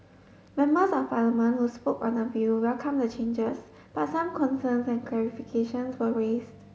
members of Parliament who spoke on the bill welcomed the changes but some concerns and clarifications were raised